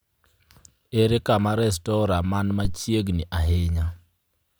ere kama restora man machiegni ahinya?